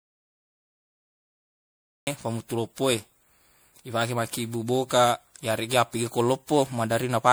famuttu loppo e ifake makkibbuq boka yaregga appigaukeng loppo maderri